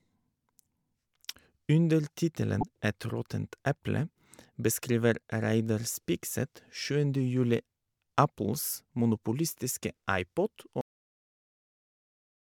Under tittelen «Et råttent eple» beskriver Reidar Spigseth 7. juli Apples monopolistiske iPod- og